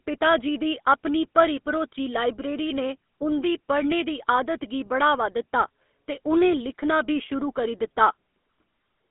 पिता जी दी अपनी भरी भरोची लायब्रेरी ने उं'दी पढ़ने दी आदत गी बढ़ावा दित्ता, ते उ'नें लिखना बी शुरू करी दित्ता।